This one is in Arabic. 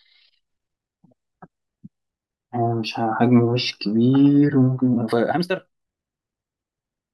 آه، مش ه- حجمه مش كبير ممكن- فهامستر